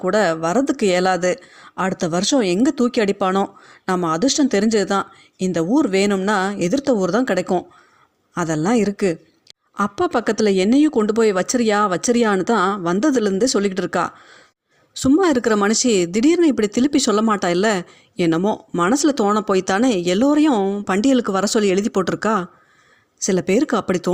கூட வரதுக்கு இயலாது அடுத்த வருஷம் எங்கே தூக்கி அடிப்பானோ நம்ம அதிர்ஷ்டம் தெரிஞ்சது தான் இந்த ஊர் வேணும்னா எதிர்த்த ஊர் தான் கிடைக்கும் அதெல்லாம் இருக்குது அப்பா பக்கத்தில் என்னையும் கொண்டு போய் வச்சிரியா வச்சிரியான்னு தான் வந்ததுலேருந்தே சொல்லிக்கிட்டு இருக்கா சும்மா இருக்கிற மனுஷி திடீர்னு இப்படி திருப்பி சொல்ல மாட்டா இல்லை என்னமோ மனசில் தோண போய்த்தானே எல்லோரையும் பண்டியலுக்கு வர சொல்லி எழுதி போட்டிருக்கா சில பேருக்கு அப்படி